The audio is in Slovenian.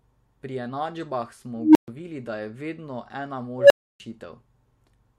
Pri enačbah smo ugotovili, da je vedno ena rešitev.